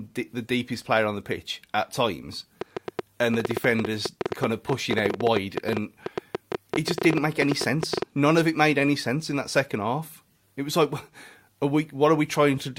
d- the deepest player on the pitch at times, and the defenders kind of pushing out wide, and it just didn't make any sense. None of it made any sense in that second half. It was like, are we? What are we trying to